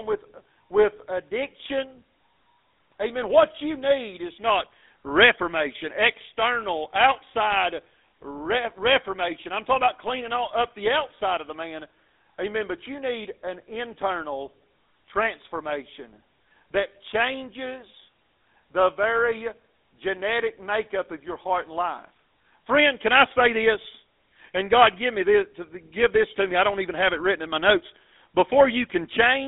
with, with addiction, amen, what you need is not reformation, external, outside re- reformation. I'm talking about cleaning all, up the outside of the man. Amen. But you need an internal transformation that changes the very genetic makeup of your heart and life. Friend, can I say this? And God, give me this, to give this to me. I don't even have it written in my notes. Before you can change,